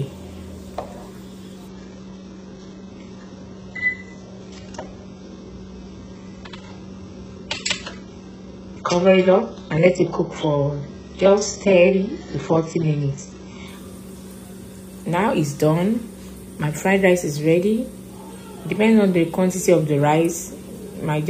cover it up and let it cook for just 30 to 40 minutes now it's done my fried rice is ready depending on the quantity of the rice it might